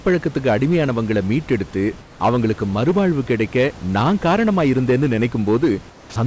பழக்கத்துக்கு அடிமையானவங்கள மீட்டெடுத்து அவங்களுக்கு மறுவாழ்வு கிடைக்க நான் காரணமா இருந்தேன்னு நினைக்கும் போது